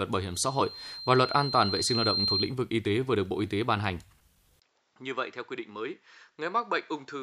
luật bảo hiểm xã hội và luật an toàn vệ sinh lao động thuộc lĩnh vực y tế vừa được Bộ Y tế ban hành. Như vậy, theo quy định mới, người mắc bệnh ung thư